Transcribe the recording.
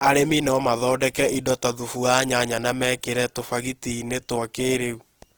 Arĩmi no mathondeke indo ta thubu wa nyanya na mekĩre tubagiti-inĩ twa kĩrĩu.